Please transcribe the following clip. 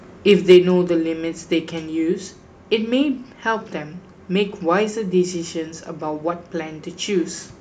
if they know the limits they can use it may help them make wiser decisions about what plan to choose